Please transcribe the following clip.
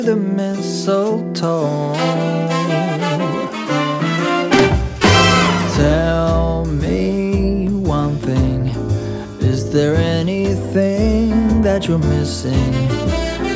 the mistletoe. Tell me one thing is there anything that you're missing?